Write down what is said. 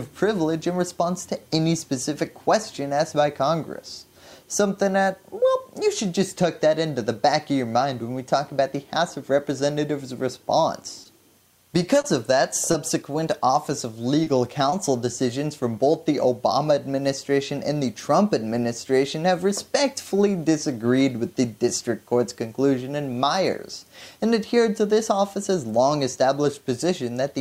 privilege in response to any specific question asked by Congress. Something that, well, you should just tuck that into the back of your mind when we talk about the House of Representatives' response. Because of that, subsequent Office of Legal Counsel decisions from both the Obama administration and the Trump administration have respectfully disagreed with the district court's conclusion in Miers, and adhered to this office's long-established position that the